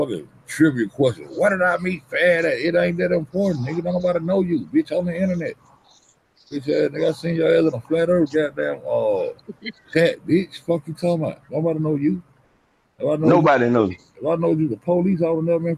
trivia question. Why did I meet fat at? It ain't that important, nigga. Don't nobody know you, bitch on the internet. Bitch ass uh, nigga, I seen your ass in a flat earth goddamn uh chat, bitch. Fuck you talking about. Nobody know you. Know nobody you, knows. If I know you the police, I would never been